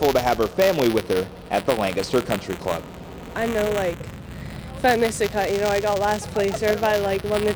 to have her family with her at the Lancaster Country Club. I know, like, if I miss a cut, you know, I got last place, or if I like won the